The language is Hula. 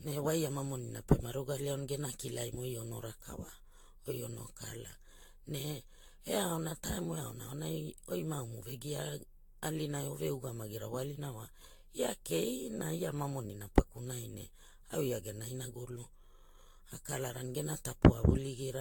ne wa ia ma monina pema ruga alu auna gera kilai mo oi ono raka wa oi ono kala ne e aona taim e aona aunai oi ma omu ove gia alina e ove ugamagi rawalina wa ia kei na ia ma monina pakunai ne au ia gena inagulu a kalarana gena tapua a